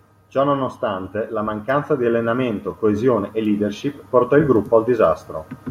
Ciononostante, la mancanza di allenamento, coesione e leadership portò il gruppo al disastro.